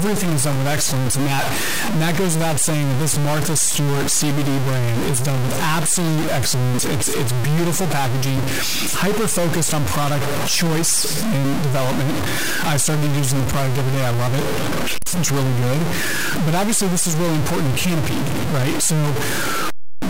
everything is done with excellence. And that, and that goes without saying that this Martha Stewart CBD brand is done with absolute excellence. It's, it's beautiful packaging, hyper focused on product choice and development. I started using the product every day. I love it. It's really good. But obviously, this is really important to Canopy, right? So